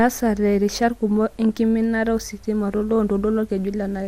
Etaasate rishat kumok enkiminata ositima toloontoluo lolkeju le Nile